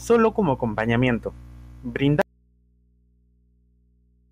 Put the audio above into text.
sólo como acompañamiento, brindando